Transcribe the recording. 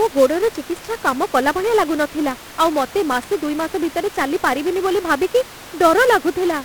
ମୋ' ଗୋଡ଼ର ଚିକିତ୍ସା କାମ କଲା ଭଳିଆ ଲାଗୁନଥିଲା ଆଉ ମତେ ମାସେ ଦୁଇମାସ ଭିତରେ ଚାଲିପାରିବିନି ବୋଲି ଭାବିକି ଡର ଲାଗୁଥିଲା ।